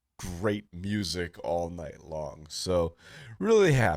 great music all night long. So really happy.